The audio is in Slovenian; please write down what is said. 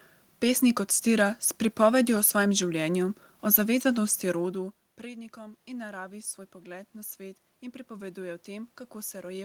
Pesnik odstira s pripovedjo o svojem življenju, o zavezanosti rodu, prednikom in naravi svoj pogled na svet in pripoveduje o tem, kako se rojeva